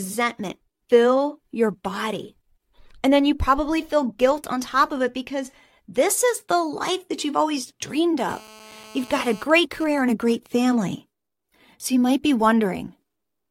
resentment fill your body. And then you probably feel guilt on top of it because this is the life that you've always dreamed of. You've got a great career and a great family. So you might be wondering,